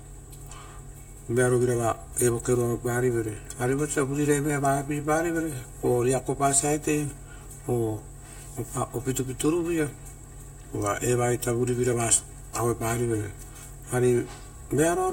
vearo vira evo keru aueparivere arivosia vuri raivaia oo riakopa siaetea oo opitupituro vuia ova evo aiate ava vuriura auepa rivere, vearo